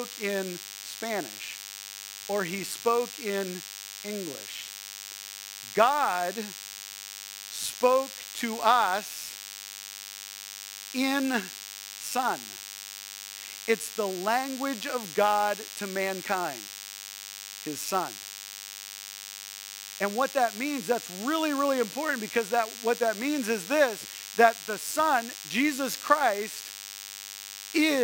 in Spanish, or he spoke in English. God spoke to us in Son. It's the language of God to mankind, His Son. And what that means, that's really, really important because that, what that means is this that the Son, Jesus Christ,